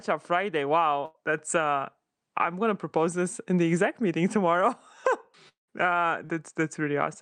up Friday. Wow, that's uh, I'm gonna propose this in the exec meeting tomorrow. uh, that's that's really awesome.